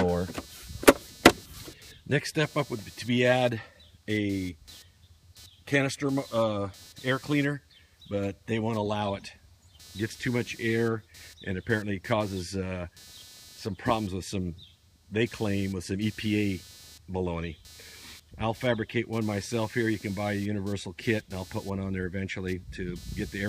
mower. Next step up would be to be add a canister uh, air cleaner, but they won't allow it. Gets too much air and apparently causes uh, some problems with some, they claim, with some EPA baloney. I'll fabricate one myself here. You can buy a universal kit and I'll put one on there eventually to get the air